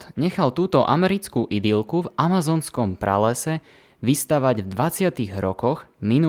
nechal túto americkú idylku v amazonskom pralese vystavať v 20. rokoch